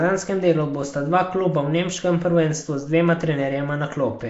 spomladanskem delu bosta dva kluba v nemškem prvenstvu z dvema trenerjema na klopi.